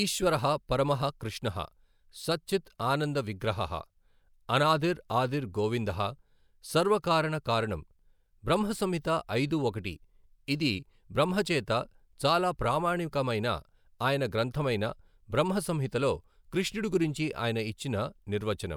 ఈశ్వరః పరమః కృష్ణః సత్ చిత్ ఆనంద విగ్రహః అనాదిర్ ఆదిర్ గోవిందః సర్వ కారణ కారణం, బ్రహ్మ సంహిత ఐదు ఒకటి, ఇది బ్రహ్మ చేత చాలా ప్రామాణిక మైన ఆయన గ్రంథమైన బ్రహ్మ సంహితలో కృష్ణుడి గురించి ఆయన ఇచ్చిన నిర్వచనం.